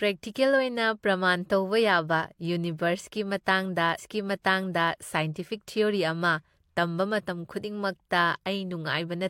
practical ꯑꯣꯏꯅ ꯄ꯭ꯔꯃꯥꯟ ꯇꯧꯕ ꯌꯥꯕ ꯌꯨꯅꯤꯚꯔꯁꯀꯤ ꯃꯇꯥꯡꯗ ꯁꯥꯏꯟꯇꯤꯐꯤꯛ ꯊꯤꯑꯣꯔꯤ ꯑꯃ ꯇꯝꯕ ꯃꯇꯝ ꯈꯨꯗꯤꯡꯃꯛꯇ ꯑꯩ ꯅꯨꯡꯉꯥꯏꯕꯅ